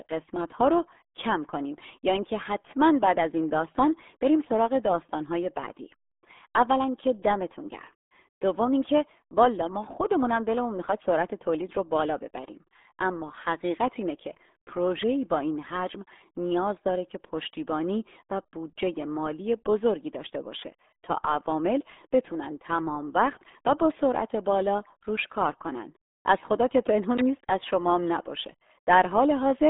قسمت ها رو کم کنیم یا اینکه حتما بعد از این داستان بریم سراغ داستان های بعدی اولا که دمتون گرم دوم اینکه والا ما خودمونم دلمون میخواد سرعت تولید رو بالا ببریم اما حقیقت اینه که پروژه‌ای با این حجم نیاز داره که پشتیبانی و بودجه مالی بزرگی داشته باشه تا عوامل بتونن تمام وقت و با سرعت بالا روش کار کنن از خدا که پنهون نیست از شمام نباشه در حال حاضر